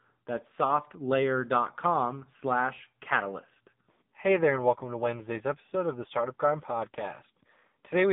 That's softlayer.com slash catalyst. Hey there, and welcome to Wednesday's episode of the Startup Grind Podcast. Today we